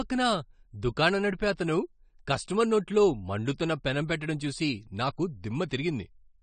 పక్కన దుకాణం నడిపే అతను కస్టమర్ నోట్లో మండుతున్న పెనం పెట్టడం చూసి నాకు దిమ్మతిరిగింది.